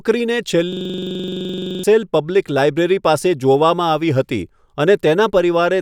છોકરીને છેલ્લે Purcell public library પાસે જોવામાં આવી હતી, અને તેના પરિવારે